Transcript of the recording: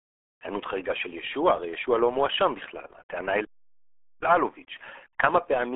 היענות חריגה של ישוע, הרי ישוע לא מואשם בכלל, הטענה היא אלוביץ'. כמה פעמים